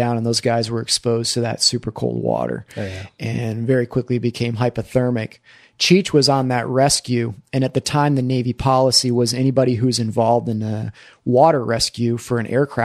down and those guys were exposed to that super cold water oh, yeah. and very quickly became hypothermic. Cheech was on that rescue, and at the time, the Navy policy was anybody who's involved in a water rescue for an aircraft